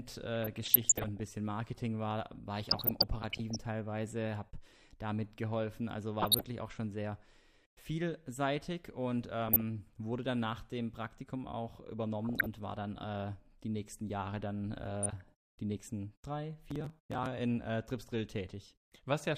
Event-Geschichte äh, und ein bisschen Marketing war, war ich auch im Operativen teilweise, habe da mitgeholfen. Also war wirklich auch schon sehr vielseitig und ähm, wurde dann nach dem Praktikum auch übernommen und war dann äh, die nächsten Jahre dann äh, die nächsten drei, vier Jahre in äh, Drill tätig. Was ja